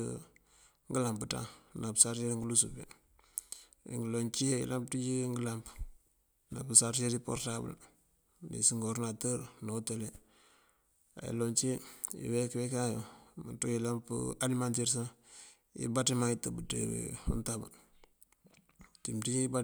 ngëlamp ţan ná pësarësir ngëlus ngí. Eloŋ cí ayëlan pënţíj ngëlamp ná pësarësir iporëtabël dí ngëworëdinatër ná utele. Eloŋ cí iyeek yeekëna imënţandana yun imëntee yí ayëlan pëwalimantir sá ibatimaŋ itëb ţí untab. Uncí mënţíj